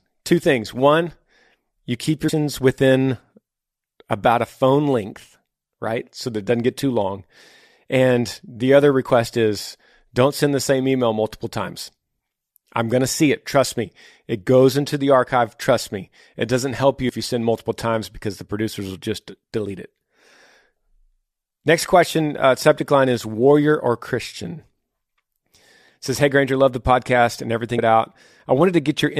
two things. One, you keep your questions within about a phone length, right? So that it doesn't get too long. And the other request is don't send the same email multiple times. I'm going to see it. Trust me. It goes into the archive. Trust me. It doesn't help you if you send multiple times because the producers will just delete it. Next question, uh, subject line is warrior or Christian? says, Hey, Granger, love the podcast and everything out. I wanted to get your